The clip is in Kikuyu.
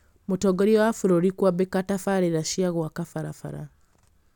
mũtongoria wa bũrũri kwambika tabarira cia gwaka barabara